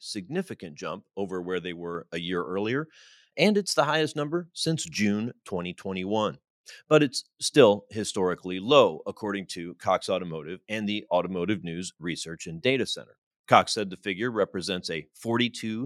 significant jump over where they were a year earlier, and it's the highest number since June 2021. But it's still historically low, according to Cox Automotive and the Automotive News Research and Data Center. Cox said the figure represents a 42